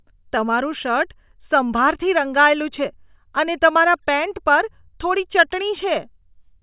તમારૂ શર્ટ સંભારથી રંગાયેલું છે અને તમારા પેન્ટ પર થોડી ચટણી છે.